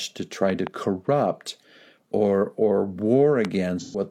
to try to corrupt or or war against what